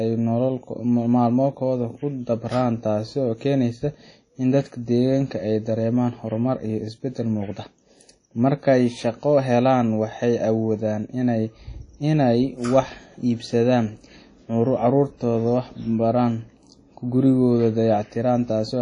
ee nolol mal mahoda kudabran tasi oo kenesa in dadka deganka ee dareman isbadal muqda, marke shaqo helan waxee awodhan in ee wax ibsadan carurtoda wax baran gurigoda dayac tiran, tasi oo